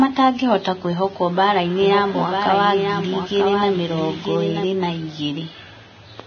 matangĩhota kwĩhokwo mbaarainĩ ya mwaka wa ngiri igĩrĩ na mĩrongo ĩrĩ na igĩrĩ.